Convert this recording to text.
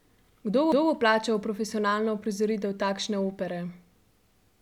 Kdo bo plačal profesionalno uprizoritev takšne opere?